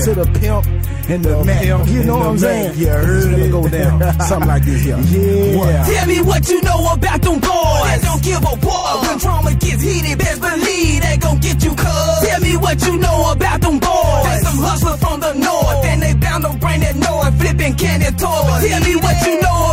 to the pimp and the, the man. You know what I'm saying? Yeah, it's gonna go down. Something like this, yeah. Yeah. What? Tell me what you know about them boys. They don't give a what. When drama gets heated, best believe they gon' get you cuz. Tell me what you know about them boys. They some hustlers from the north, and they bound to bring that north flipping candy toys. Tell me what you know